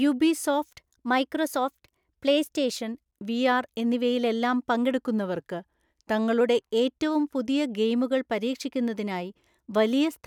Ubisoft, Microsoft, PlayStation VR എന്നിവയിലെല്ലാം പങ്കെടുക്കുന്നവർക്ക് തങ്ങളുടെ ഏറ്റവും പുതിയ ഗെയിമുകൾ പരീക്ഷിക്കുന്നതിനായി വലിയ